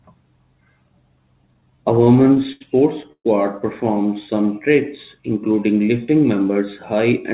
A women 's sports squad performs some tricks, including lifting members high